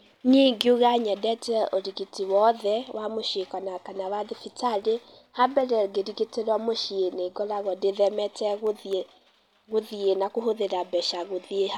Niĩ ingiuga nyendete ũrigiti woothe wa mũcĩĩ kana wa thibitarĩ, ha mbere ngĩrigitĩrwo mũcĩĩ nĩngoragwo ndĩthemete gũthiĩ gũthiĩ na kũhũthĩra mbeca gũthĩe